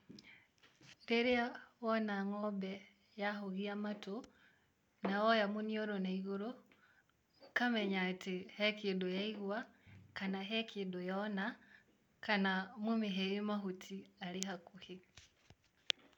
Rĩrĩa wona ng'ombe yahũgia matũ na yoya mũniũrũ na igũrũ, ũkamenya atĩ he kĩndũ yaigua, kana he kĩndũ yona, kana mũmĩhei mahuti arĩ hakuhĩ.